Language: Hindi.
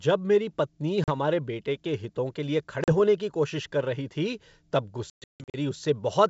जब मेरी पत्नी हमारे बेटे के हितों के लिए खड़े होने की कोशिश कर रही थी तब गुस्से में मेरी उससे बहुत